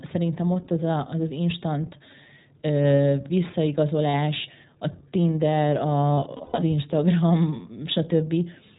Szerintem ott az a, az, az instant uh, ö, visszaigazolás, a Tinder, a, az Instagram, stb.